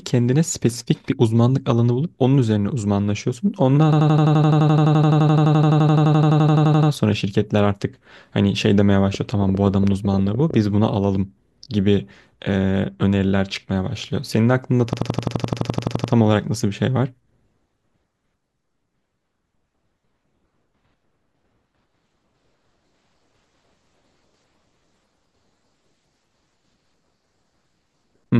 kendine spesifik bir uzmanlık alanı bulup onun üzerine uzmanlaşıyorsun. Ondan sonra şirketler artık hani şey demeye başlıyor, tamam bu adamın uzmanlığı bu, biz bunu alalım gibi e, öneriler çıkmaya başlıyor. Senin aklında tam olarak nasıl bir şey var? Hı